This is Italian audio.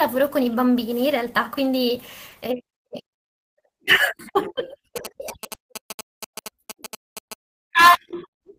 lavoro con i bambini in realtà, quindi... eh, Ah,